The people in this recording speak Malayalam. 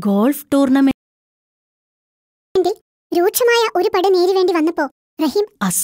ഗോൾഫ് ടൂർണമെന്‍റിൽ രൂക്ഷമായ ഒരു പട് നേരിവേണ്ടി വന്നപ്പോ റഹീം